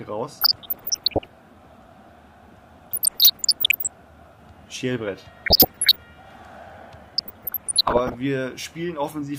raus. Schielbrett. Aber wir spielen offensiv